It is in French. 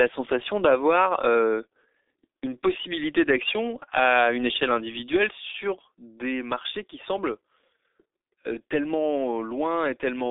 la sensation d'avoir euh, une possibilité d'action à une échelle individuelle sur des marchés qui semblent euh, tellement loin et tellement